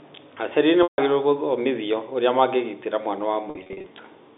Aciari nĩ magĩrĩirũo gũthomithio ũrĩa mangĩgitĩra mwana wa mũirĩtu.